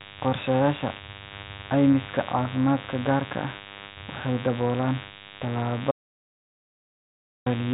qorshayaasha caymiska caafimaadka gaarka ah waxay daboolaan tallaallada taliyey.